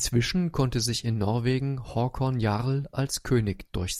Inzwischen konnte sich in Norwegen Håkon Jarl als König